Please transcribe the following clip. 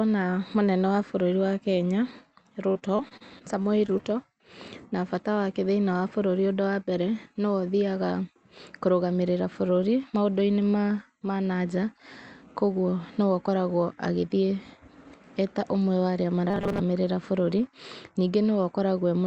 mũnene wa bũrũri wa Kenya, Ruto, Samoei Ruto, na bata wake thĩiniĩ wa bũrũri ũndũ wa mbere, nĩwe ũthiaga kũrũgamĩrĩra bũrũri, maũndũ-inĩ ma ma na nja. Koguo nĩwe ũkoragwo agĩthiĩ eta ũmwe wa arĩa mararũgamĩrĩra bũrũri. Ningĩ nĩwe akoragwo e